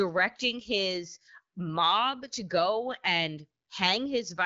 directing his mob to go and hang his